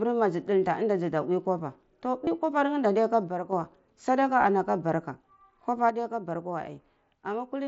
sang ma zi ndalta za ta bwi kwapa toh bwi kwapar ni nda adeya ka barka weh sadaka ana ka barka kwapa adiya ka barka we ai ana kuli